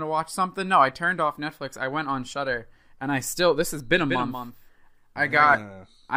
watch something. No, I turned off Netflix. I went on Shudder, and I still. This has been a month. I got. I